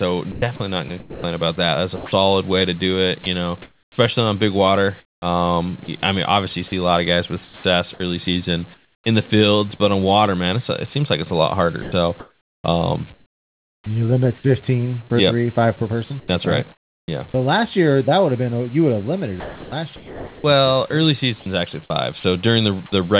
so definitely not going to complain about that. That's a solid way to do it, you know, especially on big water. Um, I mean, obviously you see a lot of guys with success early season, in the fields, but on water, man, it seems like it's a lot harder. So, um, your limit's 15 per yep. three, five per person. That's right? right. Yeah. But last year, that would have been, you would have limited if it was last year, right? well, early season's actually five. So during the, the